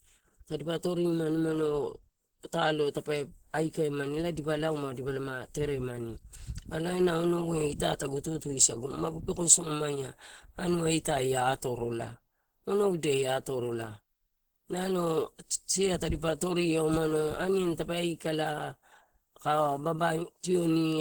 tadipa torimani umano putalo tape aikaimani elae dipa lauma dipalama teremani, elae ena onoue ita tagu tutusagu, magu pekosomaia, anua ita ita atorola, onousia ia atorola nalo sea tadipa torio umano aniani tape aikala, aka baba tioni